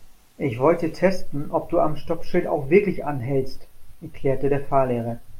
Ich wollte testen, ob du am Stoppschild auch wirklich anhältst, erklärte der Fahrlehrer.